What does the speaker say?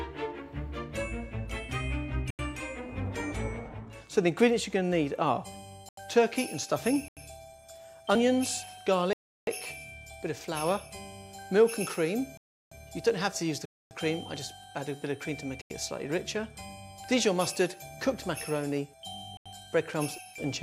So the ingredients you're going to need are turkey and stuffing, onions, garlic, bit of flour, Milk and cream. You don't have to use the cream, I just add a bit of cream to make it slightly richer. Dijon mustard, cooked macaroni, breadcrumbs and